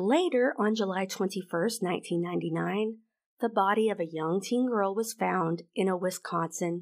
later, on July 21st, 1999, the body of a young teen girl was found in a Wisconsin